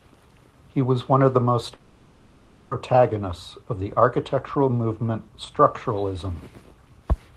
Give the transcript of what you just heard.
He was one of the most protagonists of the architectural movement Structuralism.